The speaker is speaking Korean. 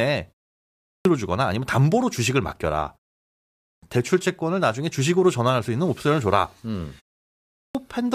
돈으로 주거나 아니면 담보로 주식을 맡겨라. 대출 채권을 나중에 주식으로 전환할 수 있는 옵션을 줘라. 음.